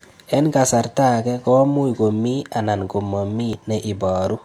Eng' kasarta ag'e ko much ko mii anan komamii ne ibaru